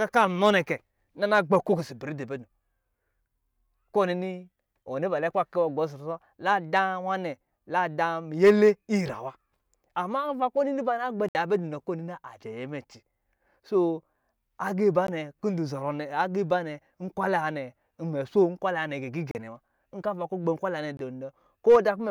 ka nɔ nɛ na gbɛ kok bɛ dun kɔ nini ba cɛ kɔ ba kɛ gbɔ ɔsɔ rusɔ lada nwa nɛ lada miyele irawa ama ara kɔ ba na jbɛ da di kɔ ɔnini kajɛ ayɛ mɛ ci so aga ba ni kɔ ndu zɔrɔ nɛ mɛ so nkwalɛ wanɛ gigigɛwa nkɔ ɔ gbɛ nkwalɛ nwanɛ du lɛ ko ɔta kɔ mɛ